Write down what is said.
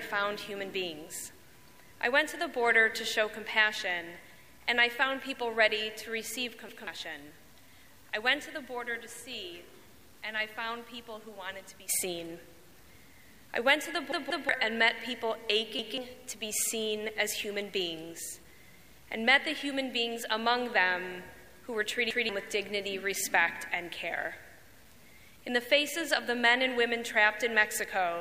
found human beings. I went to the border to show compassion, and I found people ready to receive compassion. I went to the border to see, and I found people who wanted to be seen. I went to the border and met people aching to be seen as human beings, and met the human beings among them who were treating them with dignity, respect, and care. In the faces of the men and women trapped in Mexico